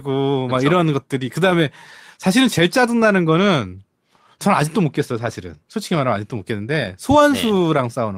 되고 막 그쵸? 이런 것들이 그다음에 사실은 제일 짜증나는 거는 전 아직도 못 깼어요 사실은 솔직히 말하면 아직도 못 깼는데 소환수랑 네. 싸우는